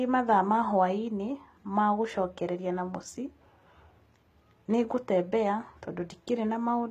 mathaa ma hwainĩ ma gũcokereria na mũciĩ nĩ ngũ tembea tondũ ndikĩrĩ na maũndũ